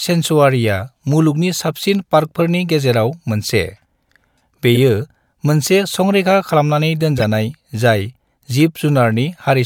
सेंक्सुवारिआ मुलुगनि साबसिन पार्कफोरनि गेजेराव मोनसे; बेयो मोनसे संरैखा खालामनानै दोनजानाय जाय जिब-जुनारनि